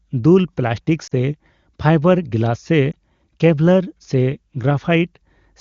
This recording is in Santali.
ᱫᱩᱞ ᱯᱮᱞᱟᱥᱴᱤᱠ ᱥᱮ ᱯᱷᱟᱭᱵᱟᱨ ᱜᱮᱞᱟᱥ ᱥᱮ ᱠᱮᱵᱷᱞᱟᱨ ᱥᱮ ᱜᱨᱟᱯᱷᱟᱭᱤᱴ